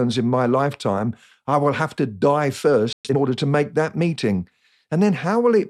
in my lifetime, I will have to die first in order to make that meeting. And then how will it